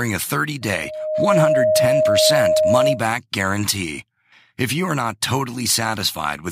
a 30 day, 110% money back guarantee. If you are not totally satisfied with